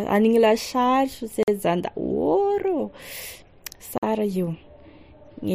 aniny lasary sôsety zany da ô rô da sara io e,